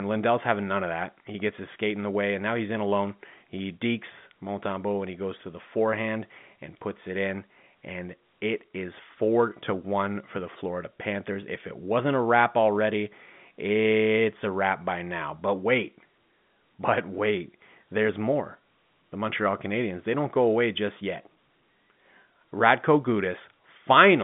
Lundell's having none of that. He gets his skate in the way, and now he's in alone. He dekes Montembeault, and he goes to the forehand and puts it in. And it is four to one for the Florida Panthers. If it wasn't a wrap already, it's a wrap by now. But wait, but wait, there's more. The Montreal Canadiens, they don't go away just yet. Radko Gudas finally